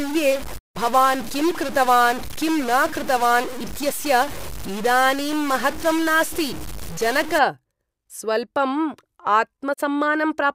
बाल्ये भवान् किं कृतवान्, किं न कृतवान् इत्यस्य इदानीं महत्त्वं नास्ति, जनक। स्वल्पम् आत्मसम्मानं